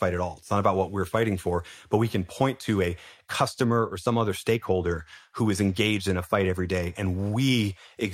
fight at all. It's not about what we're fighting for, but we can point to a customer or some other stakeholder who is engaged in a fight every day. And we